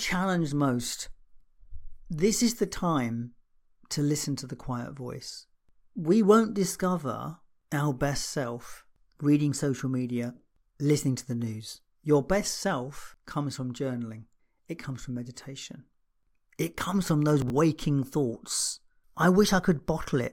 challenged most, this is the time to listen to the quiet voice. We won't discover our best self reading social media, listening to the news. Your best self comes from journaling, it comes from meditation, it comes from those waking thoughts. I wish I could bottle it.